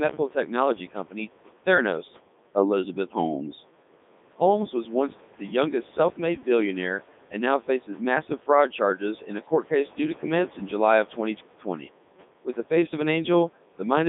medical technology company Theranos, Elizabeth Holmes. Holmes was once the youngest self made billionaire and now faces massive fraud charges in a court case due to commence in July of 2020. With the face of an angel, the mind